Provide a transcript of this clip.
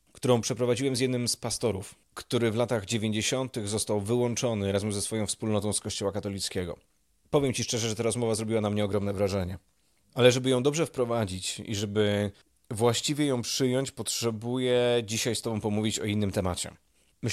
którą przeprowadziłem z jednym z pastorów, który w latach 90. został wyłączony razem ze swoją wspólnotą z Kościoła katolickiego. Powiem Ci szczerze, że ta rozmowa zrobiła na mnie ogromne wrażenie. Ale żeby ją dobrze wprowadzić i żeby właściwie ją przyjąć, potrzebuję dzisiaj z Tobą pomówić o innym temacie. Myślę,